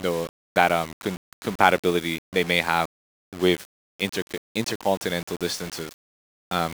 the, that um, con- compatibility they may have with inter- intercontinental distances, um,